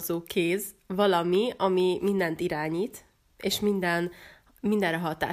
kéz, valami, ami mindent irányít, és minden, mindenre hatással